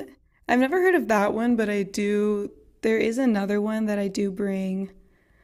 I've never heard of that one, but I do there is another one that I do bring.